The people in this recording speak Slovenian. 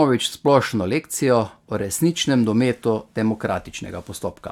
vnovič splošno lekcijo o resničnem dometu demokratičnega postopka.